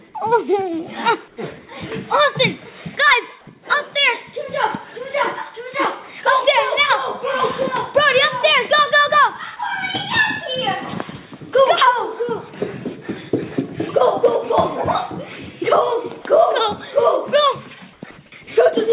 oh. Austin, guys, upstairs. Give me down. Give me down. Give me down. Go, upstairs go, now. Go, go, go. Brody, upstairs. Go, go, go. I'm already up here. Go, go, go. Go, go, go. Go, go.